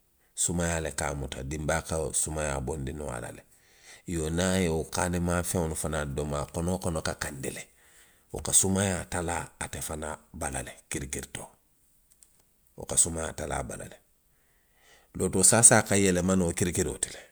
Sumayaa le ka a muta. dinbaa ka sumayaa bondi noo a la le. Iyoo niŋ a ye wo kaani maa feŋolu fanaalu domo, a konoo kono ka kandi le. Wo ka sumaayaa talaa ate fanaŋ bala le, kirikiritoo, wo ka sumaayaa talaa a bala le. Lootoo saasaa ka yelema noo kirikiroo ti le.